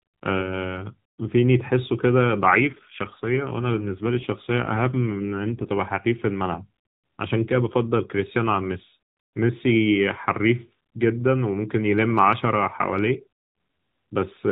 آه، فيني تحسه كده ضعيف شخصية وأنا بالنسبة لي الشخصية أهم من إن أنت تبقى حريف في الملعب عشان كده بفضل كريستيانو عن ميسي ميسي حريف جدا وممكن يلم عشرة حواليه بس